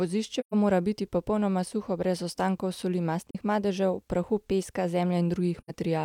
Vozišče mora biti popolnoma suho, brez ostankov soli, mastnih madežev, prahu, peska, zemlje in drugih materialov